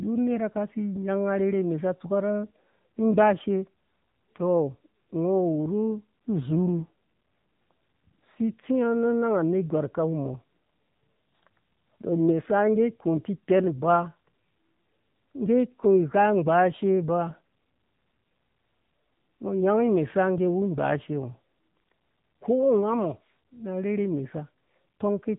duk unerha kasi nyanga arherha imesa tsuka rhi ghashe tɔ wu rru zurhu si tsing na nar anergo ar ka we umɔ mesa ngga ku titeng iba ngge ku gha ghbashe ba ngo nyangi imesa ge iwe igbashe ngɔ ko ngamɔ na rherhe imese tongke